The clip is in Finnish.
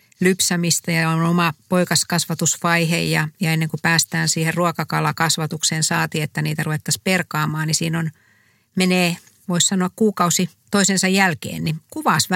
lypsämistä ja on oma poikaskasvatusvaihe ja, ja ennen kuin päästään siihen ruokakalakasvatukseen saati, että niitä ruvettaisiin perkaamaan, niin siinä on, menee, voisi sanoa kuukausi toisensa jälkeen, niin kuvas